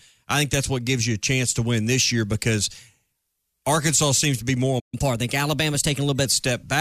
I think that's what gives you a chance to win this year because Arkansas seems to be more on par. I think Alabama's taking a little bit step